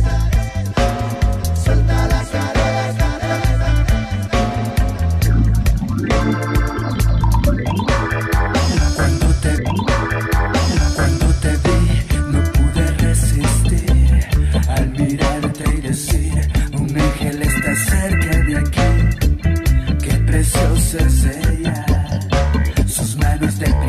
Sus manos de